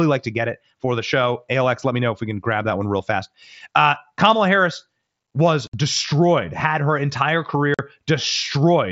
like to get it for the show. ALX, let me know if we can grab that one real fast. Uh, Kamala Harris was destroyed, had her entire career destroyed